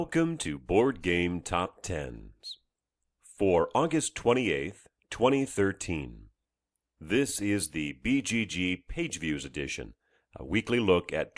Welcome to Board Game Top 10s for August 28th, 2013. This is the BGG Page Views edition, a weekly look at